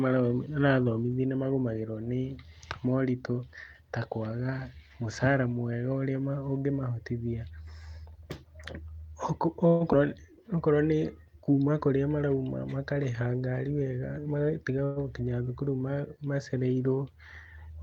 mara, marathomithi nĩmagomagĩrwo nĩ, moritũ, ta kwaga, mucara mwega ũrĩa ũngĩmahotithia, okoo, okorwo okorwo nĩ, kuma kũrĩa marauma makarĩha ngari wega, magatiga gũkinya thukuru, ma macereirwo.